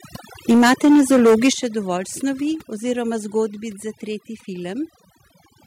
Imate na zalogi še dovolj snovi oziroma zgodbic za tretji film?